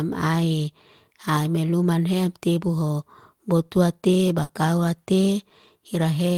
amae hame lumanhe tebu ho. Butuwa te, bakawa te, hirahe.